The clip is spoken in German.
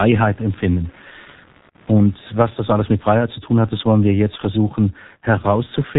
Freiheit empfinden. Und was das alles mit Freiheit zu tun hat, das wollen wir jetzt versuchen herauszufinden.